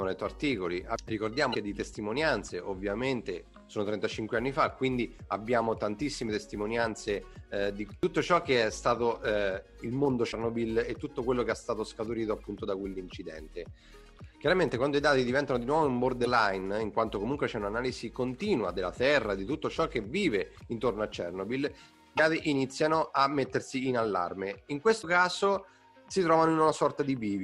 letto articoli, ricordiamo di testimonianze, ovviamente sono 35 anni fa, quindi abbiamo tantissime testimonianze eh, di tutto ciò che è stato eh, il mondo Chernobyl e tutto quello che è stato scaturito appunto da quell'incidente. Chiaramente quando i dati diventano di nuovo un borderline, eh, in quanto comunque c'è un'analisi continua della Terra, di tutto ciò che vive intorno a Chernobyl, scienziati iniziano a mettersi in allarme. In questo caso si trovano in una sorta di bivio.